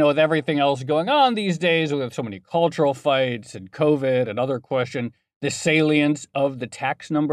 know, with everything else going on these days, with so many cultural fights and COVID and other question, the salience of the tax number,